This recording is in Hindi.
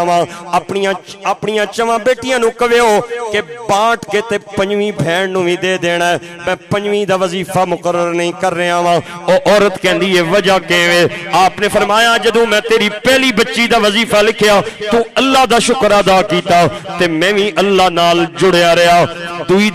वा अपनियां अपनिया चौवां बेटियां नू कवियो के बांट के ते पंजवीं भैण नू भी दे देना है मैं पंजवीं दा वजीफा मुकरर नहीं कर रहा वा औरत कहंदी है वजह केवे आपने फरमाया जो मैं तेरी पहली बच्ची का वजीफा लिखिया तू अल्लाह का शुक्र अदा किया मैं भी अल्लाह जुड़िया रहा तू ही